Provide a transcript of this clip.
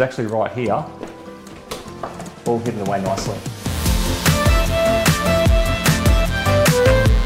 actually right here, all hidden away nicely.